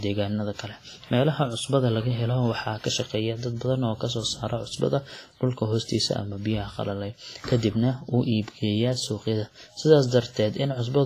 deegaanada kale. Meelaha cusbada laga helo waxaa ka shaqeeya dad badan oo kazoo saara cusbada dhulka hoostiisa ama biyaha qalalay, kadibna u iib geeya suuqyada. Sidaas darteed, in cusbadu